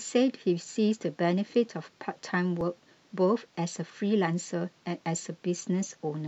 said he sees the benefit of part time work both as a freelancer and as a business owner